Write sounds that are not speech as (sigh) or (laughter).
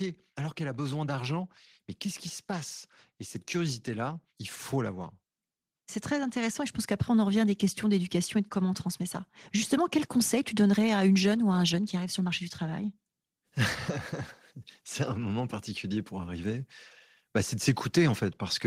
alors qu'elle a besoin d'argent Mais qu'est-ce qui se passe Et cette curiosité-là, il faut l'avoir. C'est très intéressant et je pense qu'après on en revient des questions d'éducation et de comment on transmet ça. Justement, quel conseil tu donnerais à une jeune ou à un jeune qui arrive sur le marché du travail (laughs) c'est un moment particulier pour arriver. Bah, c'est de s'écouter en fait, parce